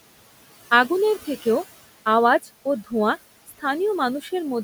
আগুনের থেকেও, আওয়াজ ও ধোঁয়া স্থানীয় মানুষের